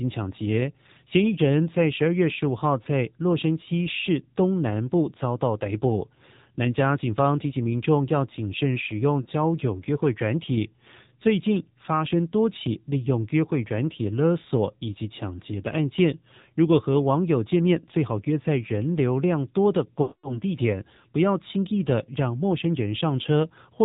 行抢劫，嫌疑人在十二月十五号在洛杉矶市东南部遭到逮捕。南加警方提醒民众要谨慎使用交友约会软体，最近发生多起利用约会软体勒索以及抢劫的案件。如果和网友见面，最好约在人流量多的公地点，不要轻易的让陌生人上车或